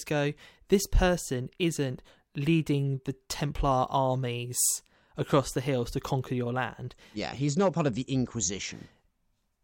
go, this person isn't leading the Templar armies across the hills to conquer your land. Yeah, he's not part of the Inquisition.